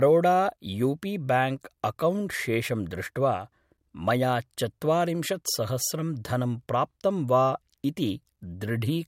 Baroda U P bank account शेषं दृष्ट्वा मया चत्वारिंशत्सहस्रं धनं प्राप्तं वा इति दृढीकुरु